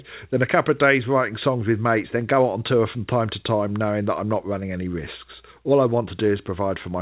then a couple of days writing songs with mates, then go out on tour from time to time, knowing that I'm not running any risks. All I want to do is provide for my